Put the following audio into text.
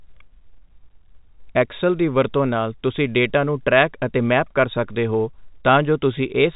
Excel ਦੀ ਵਰਤੋਂ ਨਾਲ, ਤੁਸੀਂ ਡੇਟਾ ਨੂੰ ਟਰੈਕ ਅਤੇ ਮੈਪ ਕਰ ਸਕਦੇ ਹੋ ਤਾਂ ਜੋ ਤੁਸੀਂ ਇਹ